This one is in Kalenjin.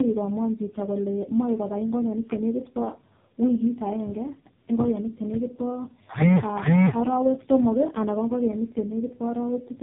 ko amuan chito kole moi kobai ingokenik chenekit bo wikit agenge ingokenik chenekit bo orowek somok kii anan ko ingokenik chenekit bo orowek